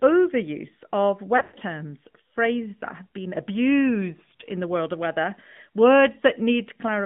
overuse of weather terms, phrases that have been abused in the world of weather, words that need